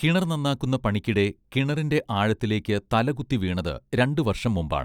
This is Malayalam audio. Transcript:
കിണർ നന്നാക്കുന്ന പണിക്കിടെ കിണറിന്റെ ആഴത്തിലേക്ക്‌ തലകുത്തി വീണത് രണ്ടു വർഷം മുൻപാണ്